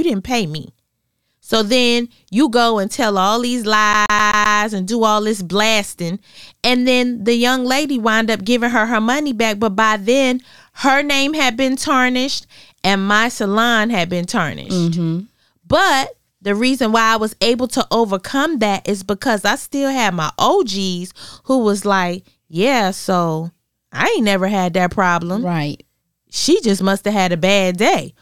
didn't pay me. So then you go and tell all these lies and do all this blasting. And then the young lady wind up giving her her money back. But by then, her name had been tarnished and my salon had been tarnished. Mm-hmm. But the reason why I was able to overcome that is because I still had my OGs who was like, yeah, so I ain't never had that problem. Right. She just must have had a bad day